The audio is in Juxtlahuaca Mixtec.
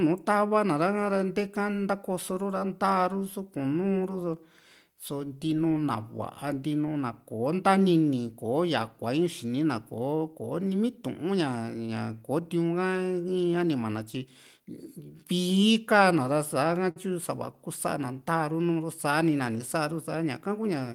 nùù tava na ra´ka ra ika ntakoso ru ra ntaa ru sukun nu ru so ntinu na va´a nitinu na kò´o ntaanini kò´o yakua in xini na kò´o kò´o ni miitu´n ña ña kò´o tiu´n ha in anima na tyi vii kaa´na ra sa´ha tyo savaa kusana ntaa ru nuu´ru sa´ni na ni sa´ru taña ka ku´ña